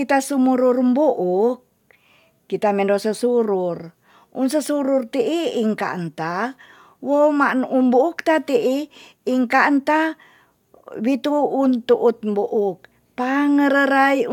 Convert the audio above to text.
kita sumurur rembuuk kita mendo sesurur, un sesurur ti'i inka anta witu un tuut bu uk. pangererai